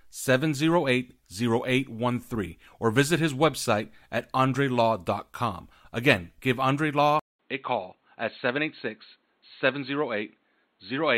708-0813 or visit his website at andrelaw.com. Again, give Andre Law a call at 786-708-0813